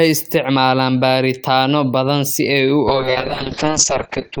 isticmaalaan baaritaanno badan si ay u ogaadaan kansarka